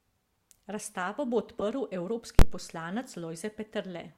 Razstavo bo odprl evropski poslanec Lojze Peterle.